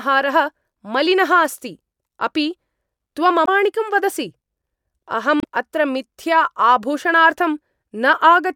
स्वर्णहारः मलिनः अस्ति, अपि त्वममुं प्रामाणिकं वदसि? अहं अत्र मिथ्या आभूषणार्थं न